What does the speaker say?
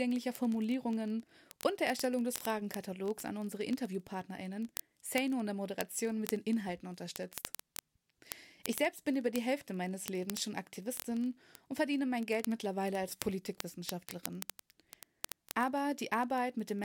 zugänglicher Formulierungen und der Erstellung des Fragenkatalogs an unsere InterviewpartnerInnen Seino in der Moderation mit den Inhalten unterstützt. Ich selbst bin über die Hälfte meines Lebens schon Aktivistin und verdiene mein Geld mittlerweile als Politikwissenschaftlerin. Aber die Arbeit mit den